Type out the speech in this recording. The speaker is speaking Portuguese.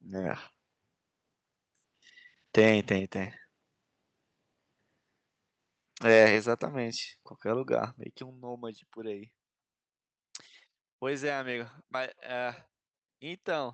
É. Tem, tem, tem. É, exatamente. Qualquer lugar. Meio que um nômade por aí. Pois é, amigo. Mas, é, então,